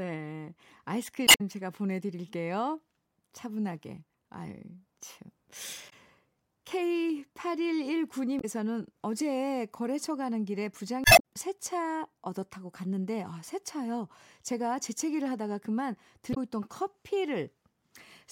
네. 아이스크림 제가 보내드릴게요. 차분하게. 아유, 참. K8119님께서는 어제 거래처 가는 길에 부장님 새 차 얻어 타고 갔는데, 아, 새 차요. 제가 재채기를 하다가 그만 들고 있던 커피를